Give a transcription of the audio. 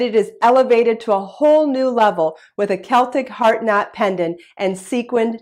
it is elevated to a whole new level with a Celtic heart knot pendant and sequined